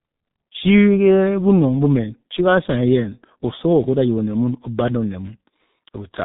chi ge bunong mbu men, chi ka sa eyen, oso nke o-da yip oned muun, o-bad ne oned muun o-fuu tca